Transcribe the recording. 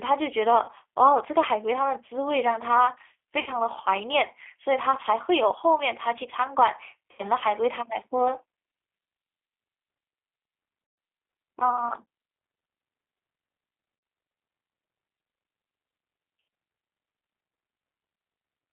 他就觉得，哦，这个海龟汤的滋味让他非常的怀念，所以他才会有后面他去餐馆点了海龟汤来喝。嗯嗯嗯